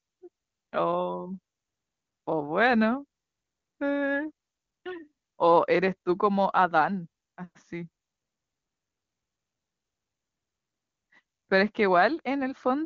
o, o bueno. eh, O eres tú como Adán, así. Pero es que igual, en el fondo,